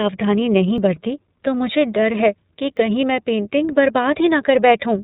सावधानी नहीं बरती तो मुझे डर है कि कहीं मैं पेंटिंग बरबाद ही न कर बैठूँ।